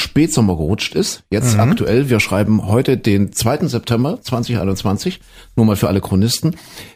Spätsommer gerutscht ist, jetzt mhm. aktuell, wir schreiben heute den 2. September 2021, nur mal für alle Chronisten